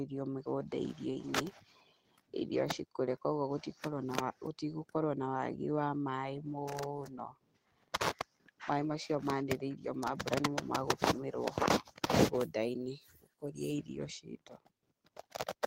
mĩgũnda irio-inĩ, irio cikũre, koguo gũtigũkorwo na wagi wa maĩ mũno. Maĩ macio manĩrĩirio ma mbura nĩmo magũtũmĩrwo mũgũnda-inĩ gũkũria irio ciitũ.